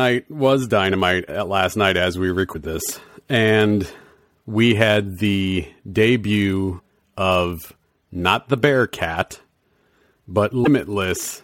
night was dynamite at uh, last night as we record this. And we had the debut of not the bear cat, but Limitless